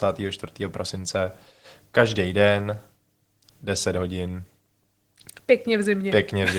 24. prosince. Každý den, 10 hodin. Pěkně v zimě. Pěkně v